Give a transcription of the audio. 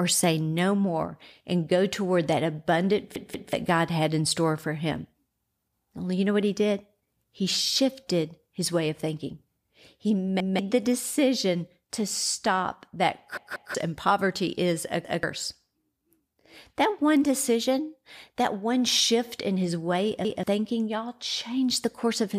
say no more and go toward that abundant future that God had in store for him. Only you know what he did? He shifted his way of thinking. He made the decision to stop that curse and poverty is a curse. That one decision, that one shift in his way of thinking, y'all changed the course of